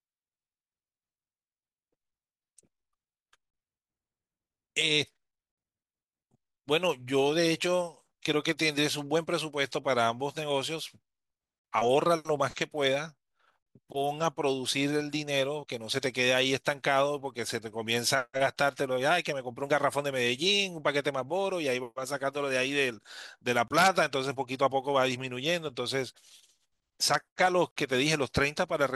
Eh, bueno, yo de hecho creo que tendrías un buen presupuesto para ambos negocios. Ahorra lo más que pueda. Pon a producir el dinero, que no se te quede ahí estancado porque se te comienza a gastártelo. y, Ay, que me compré un garrafón de Medellín, un paquete más boro y ahí vas sacándolo de ahí del- de la plata. Entonces poquito a poco va disminuyendo. Entonces saca los que te dije, los 30 para el